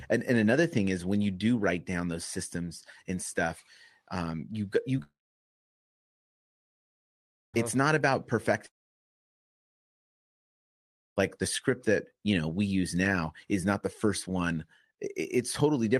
And and another thing is when you do write down those systems and stuff, um, you you It's not about perfecting Like the script that you know we use now is not the first one it's totally